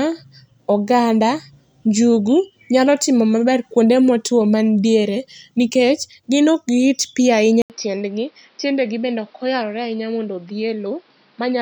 oganda, njugu nyalo timo maber kuonde motuo man diere nikech: gin ok girit pii ahinya e tiend gi tiendegi bende ok oyarore ahinya mondo odhi e lowo manyalo